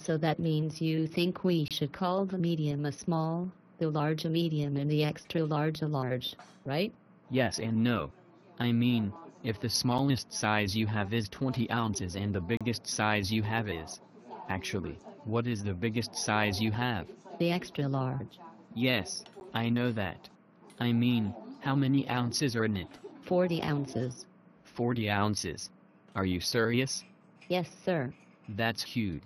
So that means you think we should call the medium a small, the large a medium and the extra large a large, right? Yes and no. I mean, if the smallest size you have is 20 ounces and the biggest size you have is... Actually, what is the biggest size you have? The extra large. Yes, I know that. I mean, how many ounces are in it? 40 ounces. 40 ounces. Are you serious? Yes, sir. That's huge.